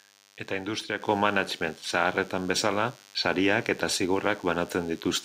Eta industriako management zaharretan bezala, sariak eta zigorrak banatzen dituzte.